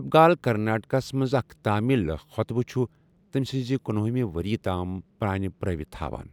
مٗلبگال كرناٹكہ ہس منز اكھ تامِل خو٘طبہٕ چھٗ تمہِ سٕنز کنۄہ ہِمہِ وریہ تام پر٘ٲنہِ پراوتھ ہاوان